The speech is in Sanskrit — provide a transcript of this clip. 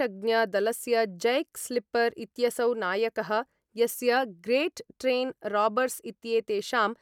दलस्य जैक् स्लिपर् इत्यसौ नायकः, यस्य ग्रेट् ट्रेन् राबर्स् इत्येतेषां